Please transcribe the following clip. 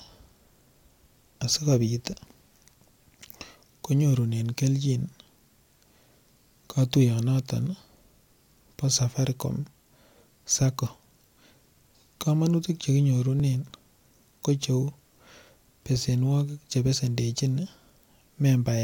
asikobit konyorunen kelchin kotuyot noton bo safaricom sacco komonutik chekinyorunen kocheu besenwokik chebesendechin membaek